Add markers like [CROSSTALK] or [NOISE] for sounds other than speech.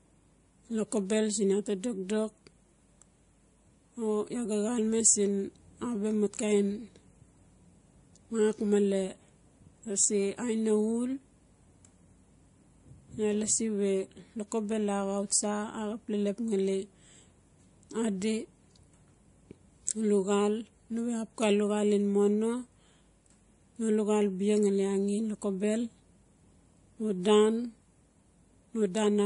Lokoble siin iaa ta dokdok o iraa ga xalame siin abala matkain [UNINTELLIGIBLE] male iaa se aina uul iaa lasi we lokobel axau tsa axap lelep ngali adi [NOISE] lucal nawe axap ka luxal in mono no luxal bia ngali angen lokobel. No dan no dan